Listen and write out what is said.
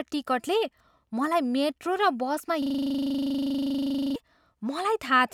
टिकटले मलाई मेट्रो र बसमा मलाई थाहा